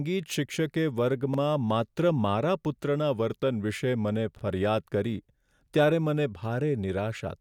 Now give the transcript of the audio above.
સંગીત શિક્ષકે વર્ગમાં માત્ર મારા પુત્રના વર્તન વિશે મને ફરિયાદ કરી ત્યારે મને ભારે નિરાશા